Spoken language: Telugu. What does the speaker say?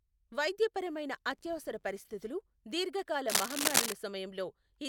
వైద్యపరమైన అత్యవసర పరిస్థితులు, దీర్ఘకాల మహమ్మారుల సమయంలో